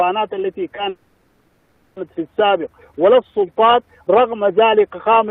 الحصانات التي كانت في السابق ولا السلطات رغم ذلك قام